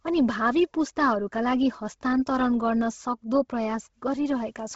अनि भावी पुस्ताहरूका लागि हस्तान्तरण गर्न सक्दो प्रयास गरिरहेका